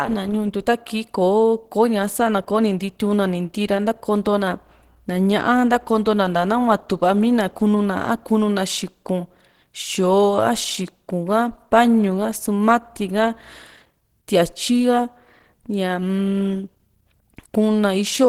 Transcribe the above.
sa´na ñuu ntiu ta kii kò´o koña sa´na ko tiu´n na ni ntiira ntakonto na ñá´a ka natokontona nahua tuuva mii na kunu na a kunu na xiku´n xoo a xiku´n ka pañu ka sumati ka tiatyi ka ñaa-m kunu na íxo´o